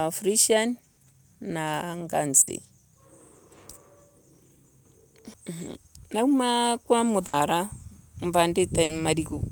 fresian na ngancy nauma kwa muthara vandite marigu.